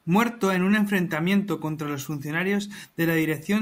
Muerto en un enfrentamiento contra los funcionarios de la Dirección